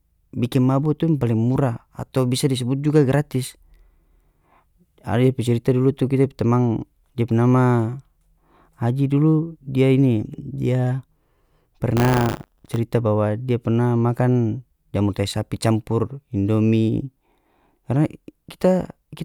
bikin mabo tu yang paling murah atau bisa disebut juga gratis ada depe cerita tu dulu kita pe temang dia pe nama haji dulu dia ini dia perna cerita bahwa dia perna makan jamur tai sapi campur indomi karna kita kita